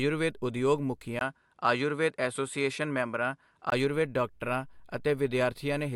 ਆਯੁਰਵੇਦ ਉਦਯੋਗ ਮੁਖੀਆਂ, ਆਯੁਰਵੇਦ ਐਸੋਸੀਏਸ਼ਨ ਮੈਂਬਰਾਂ, ਆਯੁਰਵੇਦ ਡਾਕਟਰਾਂ ਅਤੇ ਵਿਦਿਆਰਥੀਆਂ ਨੇ